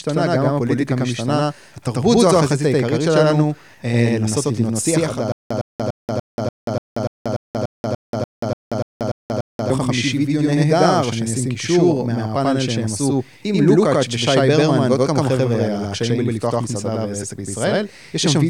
משתנה, גם הפוליטיקה משתנה. התרבות זו החזית העיקרית שלנו, אה, לנסות לבנות שיח חדש, חמישי וידאו נהדר, שאני אשים קישור מהפאנל שהם עשו עם לוקאץ' ושי ברמן ועוד כמה חבר'ה על הקשיים בלפתוח מסעדה ועסק בישראל. יש שם